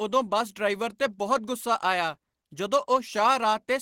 ਉਦੋਂ bus driver 'ਤੇ ਬਹੁਤ ਗੁੱਸਾ ਆਇਆ ਜਦੋਂ ਉਹ ਸ਼ਾਹ ਰਾਹ 'ਤੇ